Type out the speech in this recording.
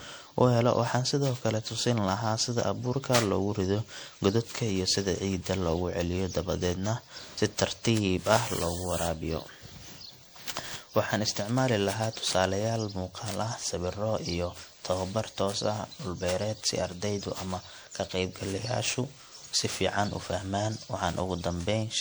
u helo waxaan sidoo kale tusin lahaa sida abuurka loogu rido godadka iyo sida ciidda loogu celiyo dabadeedna si tartiib ah loogu waraabiyo waxaan isticmaali lahaa tusaalayaal muuqaal ah sawirro iyo tababar toos ah dhul beereed si ardaydu ama ka qaybgalayaashu si fiican u fahmaan waxaan ugu dambayn